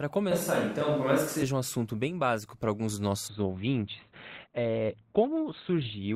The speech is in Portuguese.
Para começar, então, por mais que seja um assunto bem básico para alguns dos nossos ouvintes, é, como surgiu